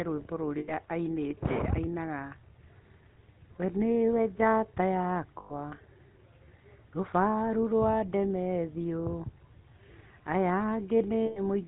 rwĩmbo rũrĩa ainite, ainaga, "we nĩwe njata yakwa, rũbaru rwa Demathew, aya angĩ nĩ mũingĩ